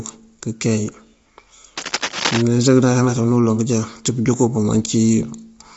kenkey. Mëdi kënata kënata unú uloŋ kënjá ţí pënjúk pun mancí